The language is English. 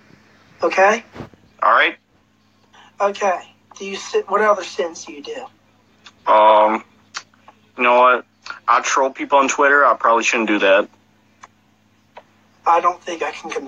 Okay? Alright. Okay. Do you sit what other sins do you do? Um you know what? I troll people on Twitter, I probably shouldn't do that. I don't think I can